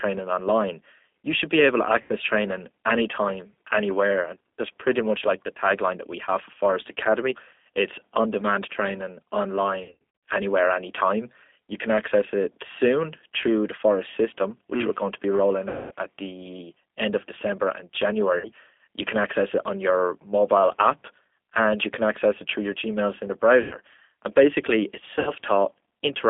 training online. You should be able to access training anytime, anywhere. And that's pretty much like the tagline that we have for Phorest Academy. It's on demand training online, anywhere, anytime. You can access it soon through the Phorest system, which mm. we're going to be rolling at the end of December and January. You can access it on your mobile app and you can access it through your Gmails in the browser. And basically, it's self taught interactive